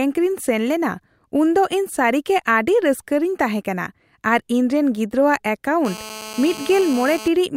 bank ᱨᱤᱧ ᱥᱮᱱ ᱞᱮᱱᱟ ᱩᱱᱫᱚ ᱤᱧ ᱥᱟᱹᱨᱤᱜᱮ ᱟᱹᱰᱤ ᱨᱟᱹᱥᱠᱟᱹ ᱨᱮᱧ ᱛᱟᱦᱮᱸᱠᱟᱱᱟ, ᱟᱨ ᱤᱧᱨᱮᱱ ᱜᱤᱫᱽᱨᱟᱣᱟᱜ ᱮᱠᱟᱣᱩᱱᱴ ᱑᱕ ᱴᱤᱲᱤᱡ